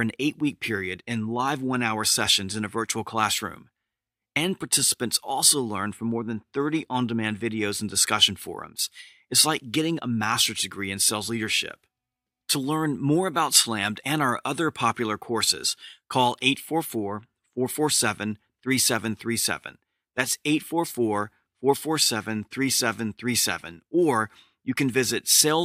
an eight week period in live one hour sessions in a virtual classroom. And participants also learn from more than 30 on demand videos and discussion forums. It's like getting a master's degree in sales leadership. To learn more about Slammed and our other popular courses, call 844 447 3737. That's 844 447 3737. Or you can visit